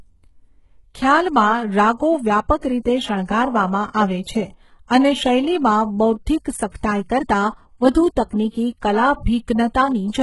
ખ્યાલમાં, રાગો વ્યાપક રીતે શણગારવામાં આવે છે, અને શૈલીમાં બૌદ્ધિક સખતાઈ કરતાં વધુ તકનીકી કલાભિજ્ઞતાની